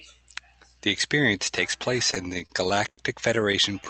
The experience takes place in the Galactic Federation